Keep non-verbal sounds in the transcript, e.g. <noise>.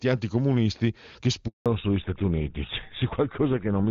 anticomunisti che sputano sugli Stati Uniti. <laughs> C'è qualcosa che non mi